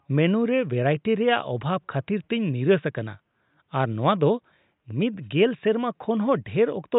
menu ᱨᱮ variety ᱨᱮᱭᱟᱜ ᱚᱵᱷᱟᱵᱽ ᱠᱷᱟᱹᱛᱤᱨ ᱛᱮᱧ ᱱᱤᱨᱟᱥ ᱟᱠᱟᱱᱟ ᱟᱨ ᱱᱚᱣᱟ ᱫᱚ ᱢᱤᱫ ᱜᱮᱞ ᱥᱮᱨᱢᱟ ᱠᱷᱚᱱ ᱦᱚᱸ ᱰᱷᱮᱨ ᱚᱠᱛᱚ